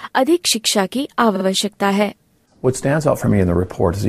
अधिक शिक्षा की आवश्यकता है What stands out for me in the report is